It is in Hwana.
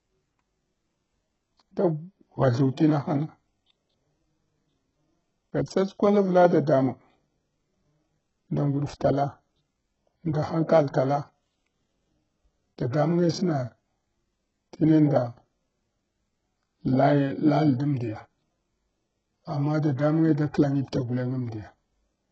da ghalthu tinahana gwa tsatskwal arle dadamang nda ngudug tala nda hankal tala dadamange sina tinuda lai lal damdiya amma dadamange da klagipla guleng amdiya